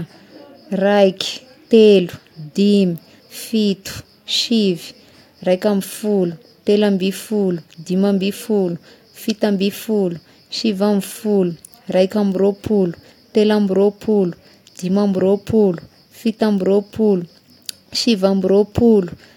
ah: raiky, telo, dimy, fito, sivy, raika amby folo, telo amby folo, dimy amby folo, fito amby folo, sivy amby folo, raika amby rôpolo, telo amby rôpolo, dimy amby rôpolo, fito amby rôpolo, sivy amby rôpolo,